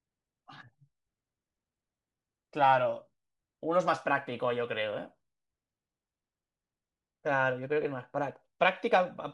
Claro, uno es más práctico, yo creo, ¿eh? Claro, yo creo que es más práctico. Práctica pa-